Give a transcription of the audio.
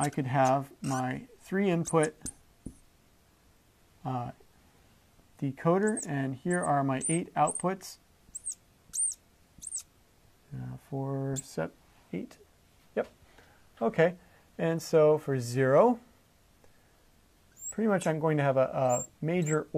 I could have my three input uh, decoder and here are my eight outputs uh, set eight yep okay and so for zero pretty much I'm going to have a, a major